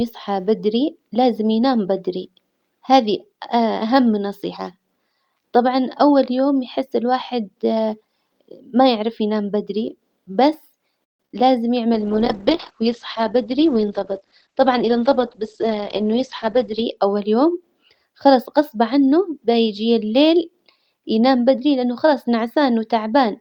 يصحى بدري لازم ينام بدري، هذي أهم نصيحة، طبعا أول يوم يحس الواحد ما يعرف ينام بدري، بس لازم يعمل منبه ويصحى بدري وينظبط، طبعا إذا إنظبط بس إنه يصحى بدري أول يوم خلاص غصب عنه بيجي الليل ينام بدري لإنه خلاص نعسان وتعبان،